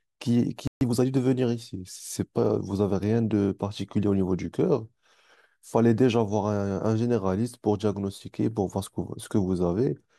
qui, qui vous a dit de venir ici. C'est pas, vous avez rien de particulier au niveau du cœur. Fallait déjà voir un, un généraliste pour diagnostiquer, pour voir ce que, vous- ce que vous avez.